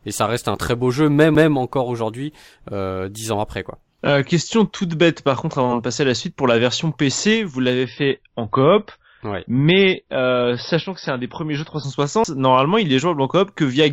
et ça reste un très beau jeu, même encore aujourd'hui, dix ans après, quoi. Euh, question toute bête par contre avant de passer à la suite pour la version PC, vous l'avez fait en coop. Mais euh, sachant que c'est un des premiers jeux 360, normalement il est jouable en coop que via